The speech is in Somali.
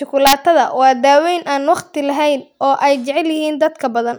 shukulaatada waa daweyn aan wakhti lahayn oo ay jecel yihiin dad badan.